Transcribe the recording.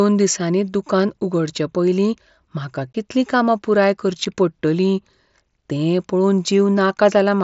दोन दिसांनी दुकान उगडचे पयलीं म्हाका कितलीं कामां पुराय करचीं पडटलीं तें पळोवन जीव नाका जाला